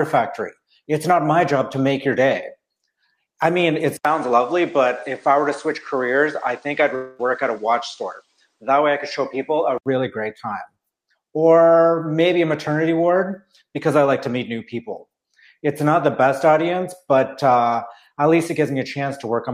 factory? It's not my job to make your day. I mean, it sounds lovely, but if I were to switch careers, I think I'd work at a watch store. That way I could show people a really great time. Or maybe a maternity ward, because I like to meet new people. It's not the best audience, but uh, at least it gives me a chance to work on